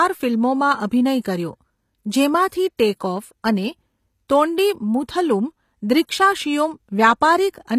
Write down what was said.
ફિલ્મોમાં અભિનય કર્યો જેમાંથી ટેક ઓફ અને તોન્ડીમુથલુમ દ્રીક્ષાક્ષિયુમ વ્યાપારીક